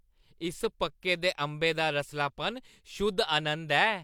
इस पक्के दे अंबै दा रसलापन शुद्ध आनंद ऐ।